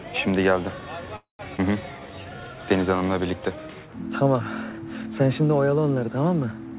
Şimdi geldi. hı. Deniz Hanım'la birlikte. Tamam. Sen şimdi oyala onları tamam mı?